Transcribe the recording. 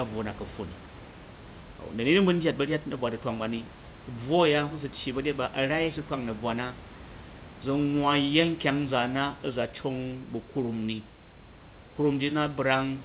bvwo na ka̱pffun ni, a̱won da̱ni di n bu ndyat ba̱uyyat na̱buwa du̱twang ba ni bvwo a̱ya a̱ tyyi ba̱nyet a̱ rai a̱ su kpang zu̱ nwwa yya nkyang nzaan na a̱za cong bu̱ krum ni, krum nji na brang